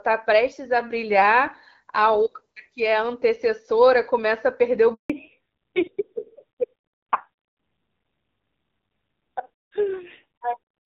está prestes a brilhar, a outra, que é a antecessora, começa a perder o brilho.